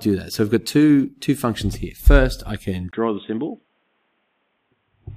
do that. So I've got two, two functions here. First, I can draw the symbol.